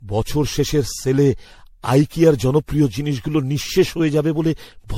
বছর শেষের সেলে আইকিয়ার জনপ্রিয় জিনিসগুলো নিঃশেষ হয়ে যাবে বলে